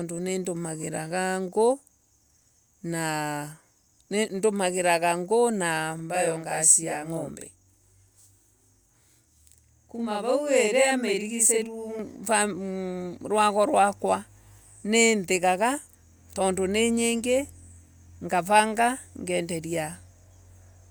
tondu ndumagira ngu na biogas ya ngombe. Kuma vau iria iriaisiritie rwago rwakwa nithigaga tondu ninyiingi. Ngaranga ngenderia